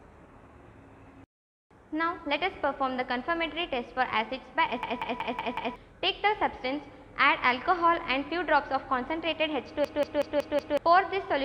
Now let us perform the confirmatory test for acids by Take the substance, add alcohol and few drops of concentrated H2SO4. Pour this